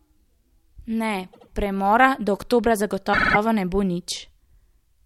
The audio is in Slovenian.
Ne, premora do oktobra zagotovo ne bo nič.